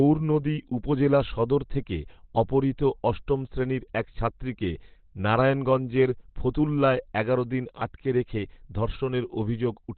গৌরনদী উপজেলা সদর থেকে অপহৃত অষ্টম শ্রেণির এক ছাত্রীকে নারায়ণগঞ্জের ফতুল্লায় এগারো দিন আটকে রেখে ধর্ষণের অভিযোগ